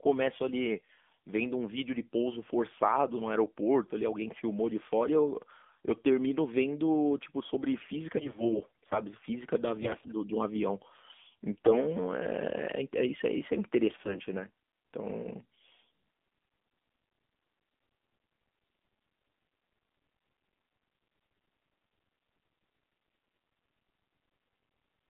começo ali vendo um vídeo de pouso forçado no aeroporto, ali alguém filmou de fora e eu, eu termino vendo, tipo, sobre física de voo, sabe? Física da aviação, do- de um avião. Então, é, é, é- isso, é, isso é interessante, né? Então.